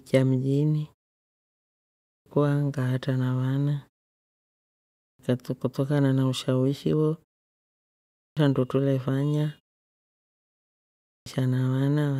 mjini ngaalikwa, ngaatra na vana kutrokana na ushawishi wo shandu tule fanya tukae somesha na vana